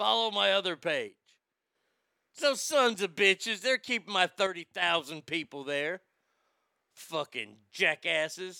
Follow my other page. So sons of bitches, they're keeping my 30,000 people there. Fucking jackasses.